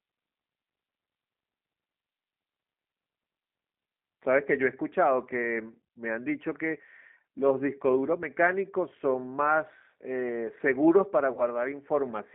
Sabes que yo he escuchado que me han dicho que los discos duros mecánicos son más eh, seguros para guardar información